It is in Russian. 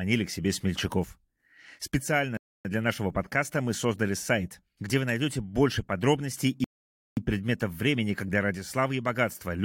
манили к себе смельчаков. Специально для нашего подкаста мы создали сайт, где вы найдете больше подробностей и предметов времени, когда ради славы и богатства